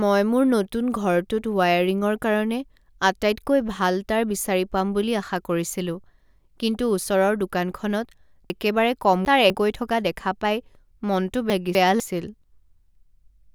মই মোৰ নতুন ঘৰটোত ৱায়াৰিঙৰ কাৰণে আটাইতকৈ ভাল তাঁৰ বিচাৰি পাম বুলি আশা কৰিছিলোঁ কিন্তু ওচৰৰ দোকানখনত তাঁৰ একেবাৰে কমকৈ থকা দেখা পাই মনটো বেয়া লাগিছিল।